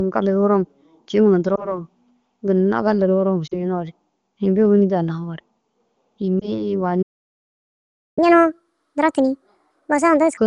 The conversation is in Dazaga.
gali ru urusum cîma ru duro ginna gali ru urusum šinore. Imbi wîni daha namare imbi waljinoo duro tunii bosa indoo êskaa